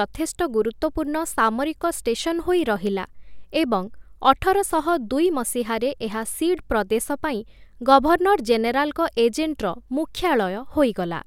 ଯଥେଷ୍ଟ ଗୁରୁତ୍ୱପୂର୍ଣ୍ଣ ସାମରିକ ଷ୍ଟେସନ ହୋଇ ରହିଲା ଏବଂ ଅଠରଶହ ଦୁଇ ମସିହାରେ ଏହା ସିଡ୍ ପ୍ରଦେଶ ପାଇଁ ଗଭର୍ଣ୍ଣର ଜେନେରାଲଙ୍କ ଏଜେଣ୍ଟର ମୁଖ୍ୟାଳୟ ହୋଇଗଲା